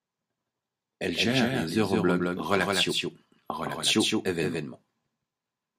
Elle gère les euroblogs Relatio, Relatio événements.